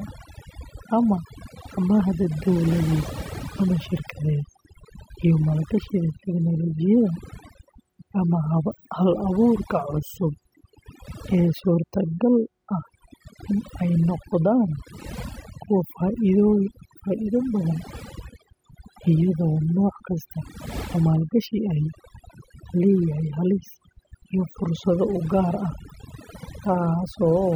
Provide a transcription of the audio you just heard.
ama amaahda dowladeed ama shirkadeed, iyo maalgashiga tiknoolajiyada ama hal-abuurka cusub ee suurtagalka ah in ay noqdaan kuwa faa’iido badan, iyadoo nooc kasta oo maalgashi ahi leeyahay halis iyo fursado u gaar ah, taasoo